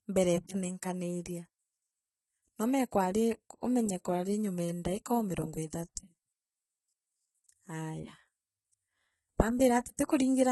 mbere buuneenkaniria. Noome kwari nomenye kwani nyuma ee ndaika uu mirongo ithatu aayaa, baambira tutikuringira